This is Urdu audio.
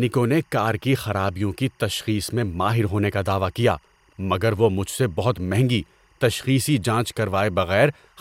نے کار کی خرابیوں کی تشخیص میں ماہر ہونے کا دعوی کیا مگر وہ مجھ سے بہت مہنگی 'تشخیصی جانچ' کروائے بغیر